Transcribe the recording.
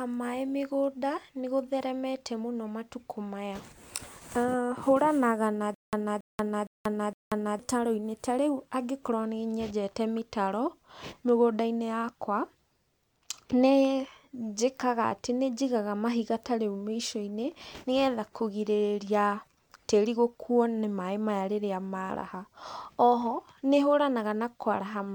maĩ mĩgũnda, nĩ gũtheremete mũno matukũ maya, aah hũranaga na mĩtaro-inĩ, ta rĩu angĩkorwo nĩnyenjete mĩtaro mĩgũnda-inĩ yakwa, nĩ njĩkaga atĩ nĩ njigaga mahiga ta rĩu mĩico-inĩ nĩgetha kũgirĩrĩria tĩri gũkuo nĩ maĩ maya rĩrĩa maraha. Oho nĩ hũranaga na kwaraha